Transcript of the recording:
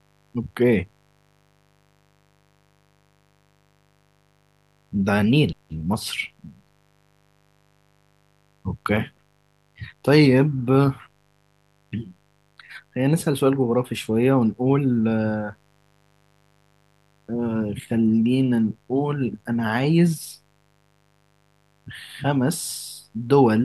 اوكي ده النيل مصر اوكي طيب آه، خلينا نسأل سؤال جغرافي شوية ونقول آه خلينا نقول انا عايز خمس دول